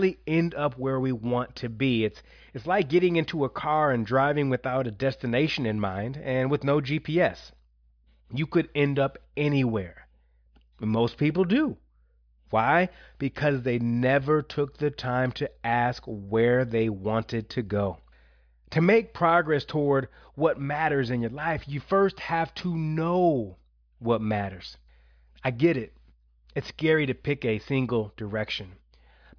end up where we want to be. It's it's like getting into a car and driving without a destination in mind and with no GPS. You could end up anywhere. But most people do. Why? Because they never took the time to ask where they wanted to go. To make progress toward what matters in your life, you first have to know what matters. I get it. It's scary to pick a single direction.